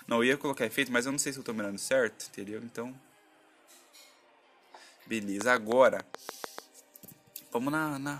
Não, ia colocar efeito, mas eu não sei se eu tô mirando certo, entendeu? Então... Beleza, agora... Vamos na, na,